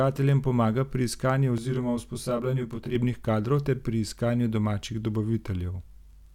vlagateljem pomaga pri iskanju oziroma usposabljanju potrebnih kadrov ter pri iskanju domačih dobaviteljev.